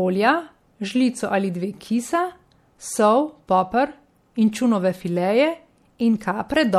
olja, žlico ali dve kisa, sol, poper, inčunove fileje in kapre